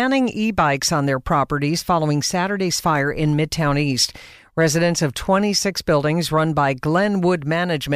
e bikes on their properties following Saturday's fire in Midtown East. Residents of 26 buildings run by Glenwood Management